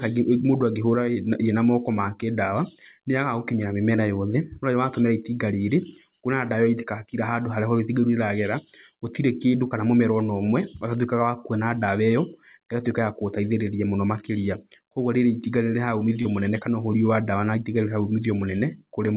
kaingĩ mũndũ angĩhũra irio na moko make ndawa, nĩ yagaga gũkinyĩre mĩmera yothe. No rĩrĩa watũmĩra itinga wonaga ndawa yaitĩka kila handũ harĩa itinga rĩrĩ rĩragera. Gũtirĩ kĩndũ kana mũmera o wothe ũtatuĩkaga wa kuona ndawa ĩyo, ĩgatuĩka ya gũgũteithĩrĩria mũno makĩria. Koguo rĩrĩ itinga nĩ rĩrehaga umithio mũnene kana ũhũri ũyũ wa ndawa na itinga nĩ ũrehaga umithio mũnene kũrĩ